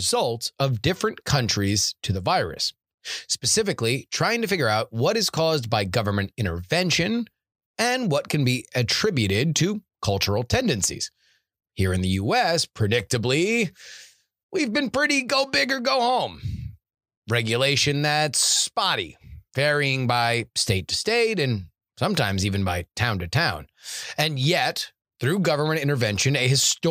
results of different countries to the virus, specifically, trying to figure out what is caused by government intervention and what can be attributed to cultural tendencies. Here in the US, predictably, we've been pretty go big or go home. Regulation that's spotty, varying by state to state and sometimes even by town to town. And yet, through government intervention, a historic